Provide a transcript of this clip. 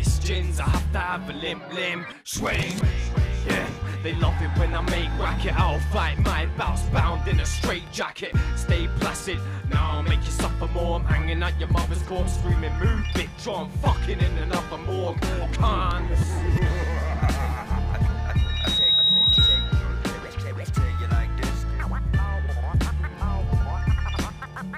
kiss Jinz. I have to have a limp limb swing. Yeah, they love it when I make racket. I'll fight my bouts bound in a straight jacket. Stay placid, now I'll make you suffer more. I'm hanging at your mother's corpse, screaming, move, bitch. I'm fucking in another morgue. Cons.